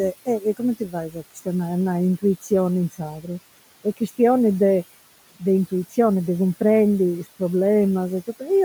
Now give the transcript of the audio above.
de, e cumenti fais a chistionai a nai intuizione in sardu. Est chistioni de intuizione de cumprendi i' problemas. Io,